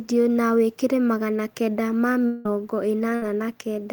rĩndiũ na wĩkĩre magana kenda ma mĩrongo ĩnana na kenda